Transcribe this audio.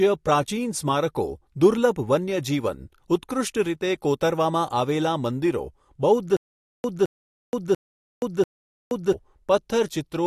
પ્રાચીન સ્મારકો, દુર્લભ વન્યજીવન, ઉત્કૃષ્ટ રીતે કોતરવામાં આવેલા મંદિરો, બૌદ્ધ પથ્થર ચિત્રો